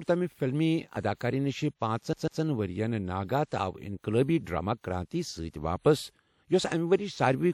تمہِ فلمی اداكٲری نِشہِ پانژن ورِیَن ناگہٕ تہٕ آو انقلٲبی ڈرامہ کرانتی سۭتۍ واپس، یوٚسہٕ امہِ ورِیٕچہِ سارِوی